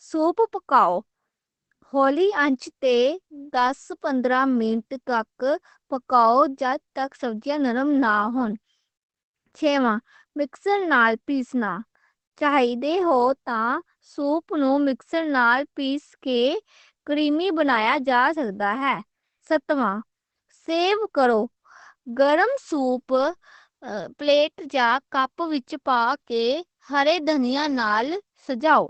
کھولیاں تے گیس ہولی کر کے پندرہ منٹ تک پکاؤ۔ سُوپ نوں مکسّر نال پیس کے کریمی بنایا جا سکتا ہے۔ گرم سُوپ پلیٹ یا کپ وچ پا کے ہرا دھنیا نال سجاؤ۔